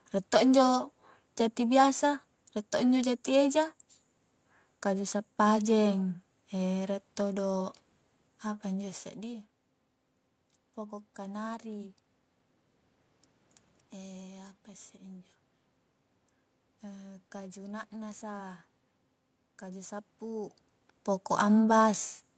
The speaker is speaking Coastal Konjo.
rie to' injo jati biasa, rie to' injo jati eja kaju sappajeng rie todo apa injo isse di, poko' kanari, apa isse injo kaju na'nasa kaju sappu, poko' ambas